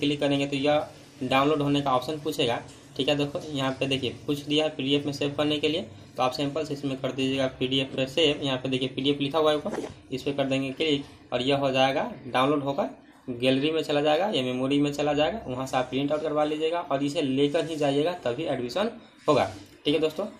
click करेंगे तो यह डाउनलोड होने का ऑप्शन पूछेगा ठीक है देखो यहाँ पे देखिए पूछ दिया है पीडीएफ में सेव करने के लिए तो आप सिंपल से इसमें कर दीजिएगा पीडीएफ में सेव यहाँ पे देखिए पीडीएफ लिखा हुआ है ऊपर इस पर कर देंगे क्लिक और यह हो जाएगा डाउनलोड होकर गैलरी में चला जाएगा या मेमोरी में चला जाएगा वहाँ से आप प्रिंट आउट करवा लीजिएगा और इसे लेकर ही जाइएगा तभी एडमिशन होगा ठीक है दोस्तों